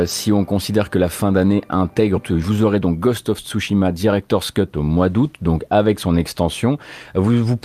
si on considère que la fin d'année intègre d'août. Vous aurez donc Ghost of Tsushima Director's Cut au mois d'août, donc avec son extension. Vous,